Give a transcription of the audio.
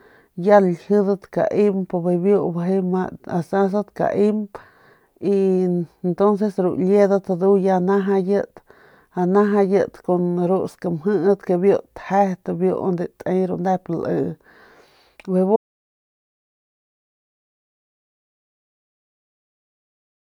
ya laljidat kaemp bibiu bijiy ma sasat